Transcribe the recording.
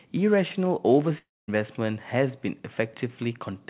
irrational overseas investment has been effectively